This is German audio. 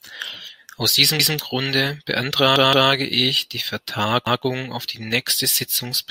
Aus diesem Grunde beantrage ich die Vertagung auf die nächste Sitzungsperiode